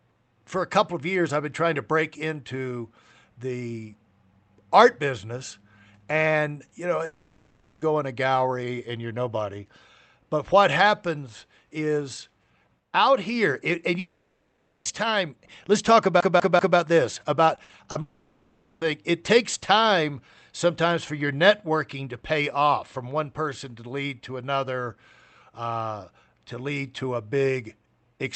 for a couple of years. I've been trying to break into the art business. And, you know, go in a gallery and you're nobody. But what happens is out here, it, and time. Let's talk about this. About I'm thing. It takes time sometimes for your networking to pay off from one person to lead to another, uh, to lead to a big